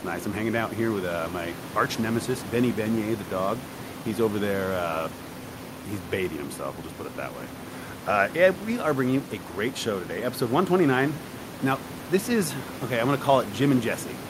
nice. I'm hanging out here with uh, my arch nemesis Benny Beignet, the dog. He's over there. Uh, he's bathing himself. We'll just put it that way. Uh, and we are bringing you a great show today, episode 129. Now, this is okay. I'm going to call it Jim and Jesse